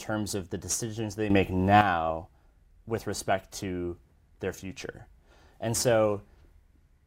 terms of the decisions they make now, with respect to their future? And so